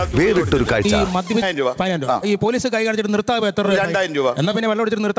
വേറിട്ടൊരു കാഴ്ച മദ്യപിച്ച് പതിനായിരം രൂപ പതിനായിരം രൂപ ഈ പോലീസ് കൈ കാണിച്ചിട്ട് നിർത്താവ് എത്ര രൂപ രണ്ടായിരം രൂപ എന്നാ പിന്നെ വെള്ളം ഓടിച്ചിട്ട്